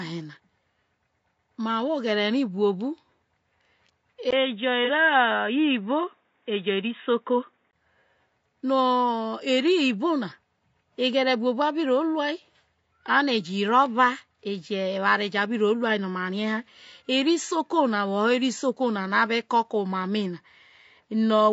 kpahe na ma wo oghere ri bnobu, eyo ero iyibo who ero isoko, no iriyibo na eghere buobu a bi ro lua ano igo iroba ejo eware jo abi ro lua no ma rie ha eri isoko na no ma be ko ke oma mi na no